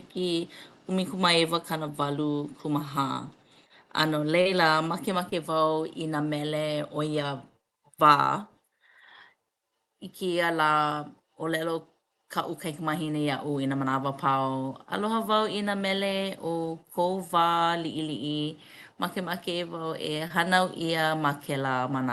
makahiki ʻumikūmāiwakanawalukūmāhā a no laila makemake wau i nā mele o ia wā. I kēia lā ʻōlelo kaʻu kaikamahine iaʻu i nā manawa apau aloha wau i nā mele o kou wā liʻiliʻi makemake wau e hānau ʻia ma kēlā